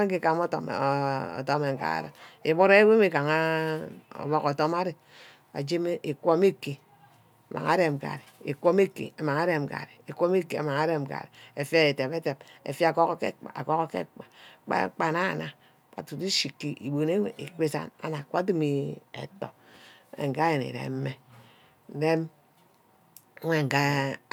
îje gam obuck ngare igburu mme ígaha orbuck othom ari. ajeme îquo mme Eke amang arem ngarŕí. íquo mme eke amang arem n̂garrí. íquo mme eke amang arem ngarri. iffia edep-ídep. effia aguhu ke ekpar. aguhu ke ekpar. gbanana bag du-du ishi ke egbi emon ike ísanaka edime etuck mme nge ari'ne rem mme. wornge